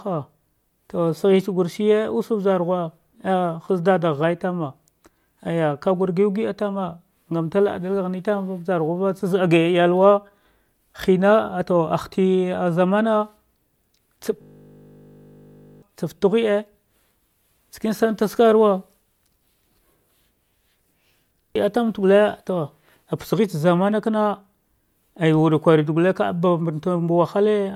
to shigh use vjarghu ahaz dadagha gha, tana aji ka gur gira guab, njata detgane taneva, zaab gida yalwa, shine wato ah hinta zamana tsa gughedatsakina santa skerwa eya tama ta gule to a pajghetsa zmmakan aya we tarkarwude gule to nugu wahuda